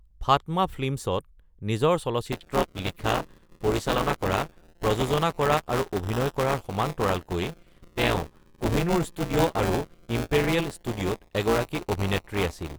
Fatma ফিল্মছত নিজৰ চলচ্চিত্ৰত লিখা, পৰিচালনা কৰা, প্ৰযোজনা কৰা আৰু অভিনয় কৰাৰ সমান্তৰালকৈ তেওঁ কহিনুৰ ষ্টুডিঅ' আৰু ইম্পেৰিয়েল ষ্টুডিঅ'ত এগৰাকী অভিনেত্ৰী আছিল।